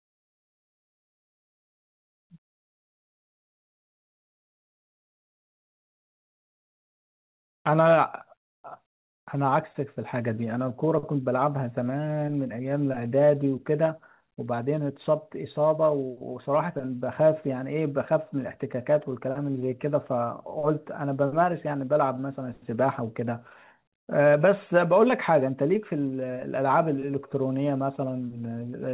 انا انا عكسك في الحاجه دي انا الكوره كنت بلعبها زمان من ايام الاعدادي وكده وبعدين اتصبت اصابه و- وصراحه بخاف يعني ايه بخاف من الاحتكاكات والكلام اللي زي كده فقلت انا بمارس يعني بلعب مثلا السباحه وكده أه، بس بقول لك حاجه انت ليك في ال- الالعاب الالكترونيه مثلا